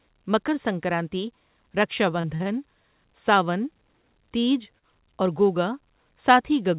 مکر سنکرانتی، رکشابدھن، ساون، تیج اور گوگا، ساتھی،